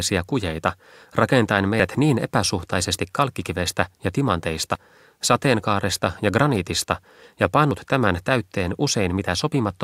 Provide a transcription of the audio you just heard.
kujeita, rakentaen meidät niin epäsuhtaisesti kalkkikivestä ja timanteista, sateenkaaresta ja graniitista ja pannut tämän täytteen usein mitä sopimattomimpaan